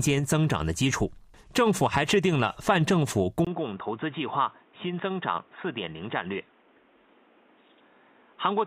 间增长的基础。政府还制定了泛政府公共投资计划“新增长四点零”战略。韩国